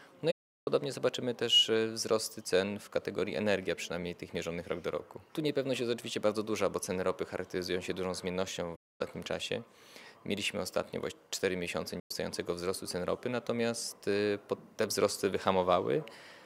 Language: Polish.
no prawdopodobnie zobaczymy też e, wzrosty cen w kategorii energia, przynajmniej tych mierzonych rok do roku. Tu niepewność jest oczywiście bardzo duża, bo ceny ropy charakteryzują się dużą zmiennością ostatnim czasie. Mieliśmy ostatnio właśnie 4 miesiące nieustającego wzrostu cen ropy, natomiast e, te wzrosty wyhamowały